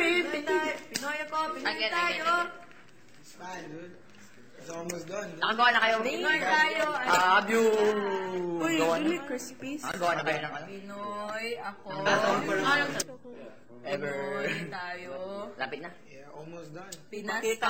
Pinoy ako! Pinoy tayo! It's fine, dude. It's almost done. Dude. Nakagawa na kayo. Pinoy tayo! Ah, view! Uy, crispy. Crispies. Nakagawa na kayo ng ano? Pinoy ako. Ever. Pinoy tayo. Lapit na. Yeah, almost done. Pinas